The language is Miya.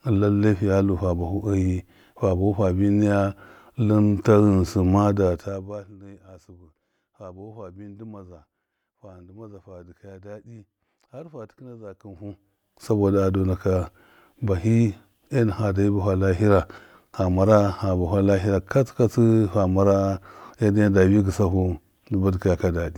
lalle fɨyalu fa bafu ɔyi fa bafu fabɨ ndɨmaza fa ndɨma za fa dɨkaya dadi harfa tɨkɨna kɨnfu, sabɔda a ɗɔna ka bahɨ ena hade bafa lahɨra ha marafa bufa lahɨra kutsɨ-kaɨsɨ fa mara ena yadde bɨ gɨsafu ndɨ ba dɨkaya ka dadɨ